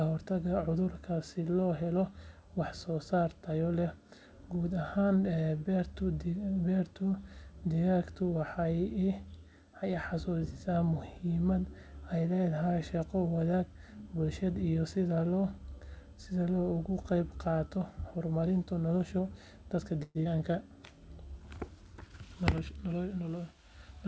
guud ahan beertu digaga waxee I xaausisa muhiimaada ee